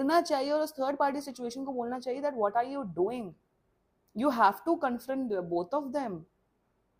मिलना चाहिए और उस थर्ड पार्टी सिचुएशन को बोलना चाहिए that what are you doing you have to confront both of them